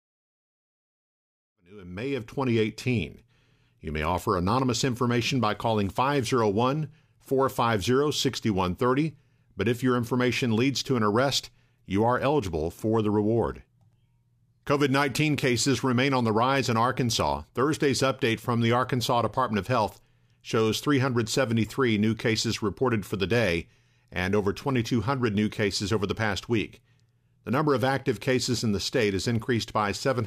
seat of a vehicle on Donaghy Avenue in May of 2018. You may offer anonymous information by calling 501 450 6130, but if your information leads to an arrest, you are eligible for the reward. COVID 19 cases remain on the rise in Arkansas. Thursday's update from the Arkansas Department of Health shows 373 new cases reported for the day and over 2,200 new cases over the past week. The number of active cases in the state has increased by